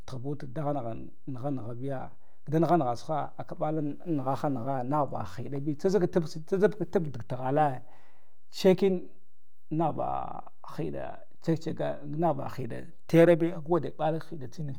tinba ud daghan ghan nigha nigha biya da na gha nigha tsiha a kabal an nighaha nigha naba hidabi tsa zik tsa zila tab dak tighate tsekin nah baha hida tsektseke naha hi da terabi, ngo de ɓala khida tsin